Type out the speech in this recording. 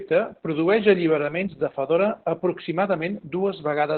produeix alliberaments de Fedora aproximadament dues vegades